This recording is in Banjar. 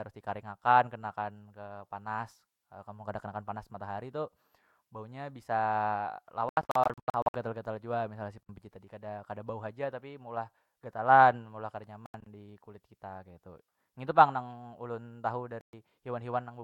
harus dikaring akan kenakan ke panas amun kada kenakan panas matahari tu baunya bisa lawas lawan meulah awak gatal- gatal jua misal si pampijit tadi kada- kada bau haja tapi meolah gatalan meolah kada nyaman dikulit kita kaitu ngitu pang nang ulun tahu dari hiwan- hiwan nang